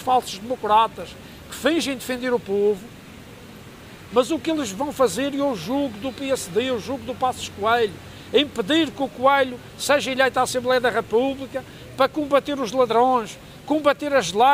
falsos democratas que fingem defender o povo, mas o que eles vão fazer, eu julgo do PSD, eu julgo do Passos Coelho, é impedir que o Coelho seja eleito à Assembleia da República para combater os ladrões, combater as leis